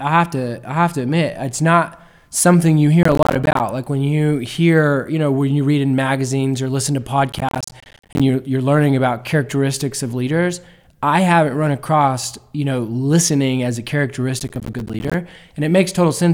I have to I have to admit it's not something you hear a lot about. Like when you hear, you know, when you read in magazines or listen to podcasts, and you're you're learning about characteristics of leaders. I haven't run across, you know, listening as a characteristic of a good leader, and it makes total sense